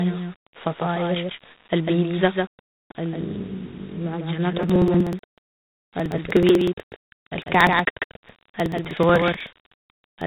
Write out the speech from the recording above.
التانية الفطائر البيتز المعجانات عموما البسكويت الكعك البيتفورالمينين